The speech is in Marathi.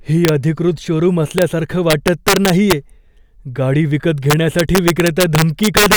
ही अधिकृत शोरूम असल्यासारखं वाटत तर नाहीये. गाडी विकत घेण्यासाठी विक्रेता धमकी का